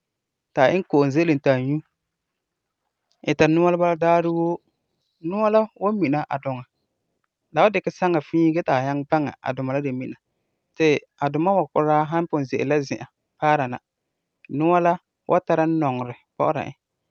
ti a iŋɛ ko'om bo e ti a nyu, ita nua la bala daarɛ woo, nua la wan mina a duma. La wan dikɛ saŋa fii gee ti a nyaŋɛ baŋɛ a duma n de mina, ti a duma wa kuraa san ze'ele la zi'an paara na, nua la wan tara nɔŋerɛ bɔ'ɔra e.